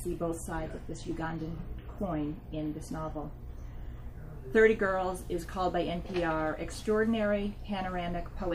see both sides of this Ugandan coin in this novel. 30 Girls is called by NPR extraordinary, panoramic,